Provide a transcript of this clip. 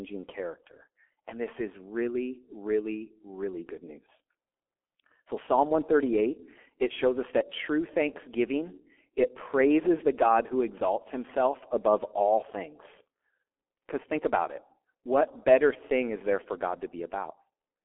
character. And this is really, really, really good news. So, Psalm 138, it shows us that true thanksgiving, it praises the God who exalts himself above all things. Because think about it what better thing is there for God to be about?